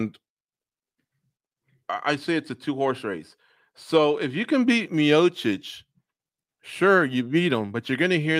I say it's a two horse race. So if you can beat Miocic, sure you beat him, but you're going to hear